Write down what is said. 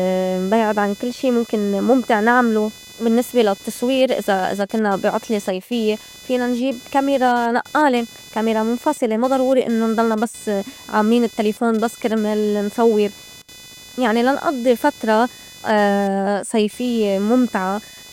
نبيعد عن كل شي مُمكن مُمتع نعملوا. بالنّسبة لا التصوير إذا- إذا كنّا بي عُطلة صيفيّة فينا نجيب كاميرا نقّالة كاميرا مُنفصلة ما ضروري إنّو نضلنا بس عاملين التليفون بس كرمال نصوّر يعني لا نقضّي فترة صيفيّة مُمتعة